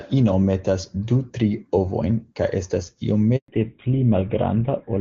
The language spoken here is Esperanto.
ino metas du-tri ovojn kaj estas iomete pli malgranda